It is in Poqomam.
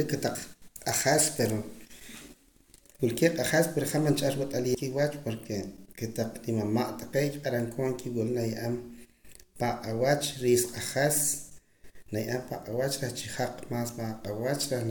kotaq q'ajas pero wilkee' q'ajas pero han man cha ar wat'aliim kiwach porque kotaq numama' taqee' kiq'arankoon que wula naye'em pa' aq'awach riis q'ajas na ye'eem pan aq'awach reh chi jak más paam aq'awach reh